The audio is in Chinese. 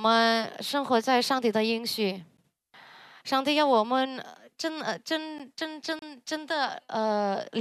们生活在上帝的允许。上帝要我们真、真、真、真、真的呃